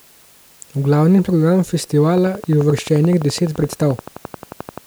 V glavni program festivala je uvrščenih deset predstav.